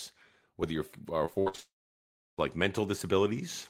whether you are forced like mental disabilities,